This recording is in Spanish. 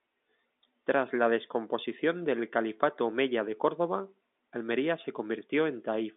Tras la descomposición del califato omeya de Córdoba, Almería se convirtió en taifa.